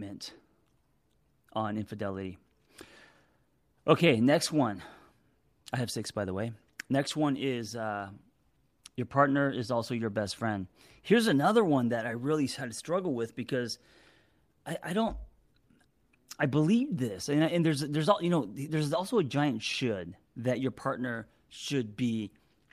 on infidelity okay next one i have six by the way Next one is uh, your partner is also your best friend. Here's another one that I really had to struggle with because I, I don't. I believe this, and, and there's there's all you know. There's also a giant should that your partner should be